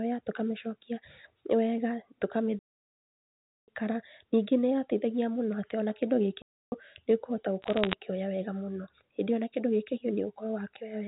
tũkamĩcokia wega, tũkamĩthambia, gũikara, ningĩ nĩyateithagia mũno atĩ kĩndũ ona kĩngĩkorwo gĩ nĩũkũhota gũkorwo ũgĩoya wega mũno, hĩndĩ ĩyo ona kĩndu gĩ kĩritũ nĩũgũkorwo wakĩoya wega